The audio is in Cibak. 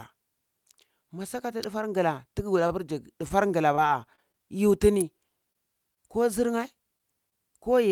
maga wula tadafar ngak ba yuh tini ko zir neh ko